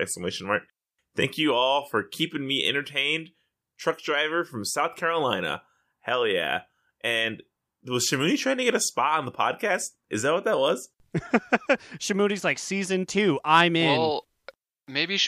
exclamation mark. Thank you all for keeping me entertained. Truck driver from South Carolina. Hell yeah. And was Shimuni trying to get a spot on the podcast? Is that what that was? Shimuni's like season two. I'm in. Well, maybe